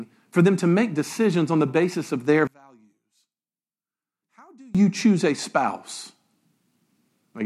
for them to make decisions on the basis of their values. How do you choose a spouse? Again,